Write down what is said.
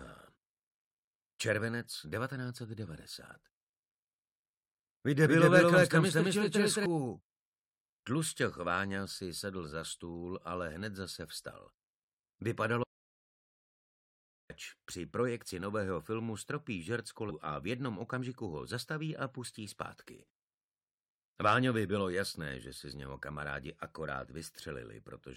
druhá Červenec 1990. Vy debilové, kam jste mi strčili tresku? Tlusťoch Váňa si sedl za stůl, ale hned zase vstal. Vypadalo střihač při projekci nového filmu stropí žert z kolegů a v jednom okamžiku ho zastaví a pustí zpátky. Váňovi bylo jasné, že si z něho kamarádi akorát vystřelili, protože